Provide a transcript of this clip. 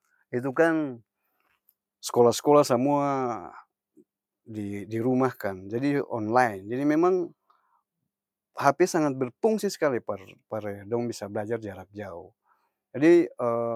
itu kan s'kola-s'kola samua, di di-rumahkan jadi onlain jadi memang, hape sangat berpungsi sekali par par'e-dong bisa b'lajar jarak jau jadi